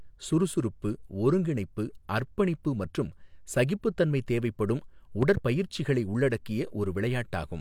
சுறுசுறுப்பு, ஒருங்கிணைப்பு, அர்ப்பணிப்பு மற்றும் சகிப்புத்தன்மை தேவைப்படும் உடற்பயிற்சிகளை உள்ளடக்கிய ஒரு விளையாட்டாகும்.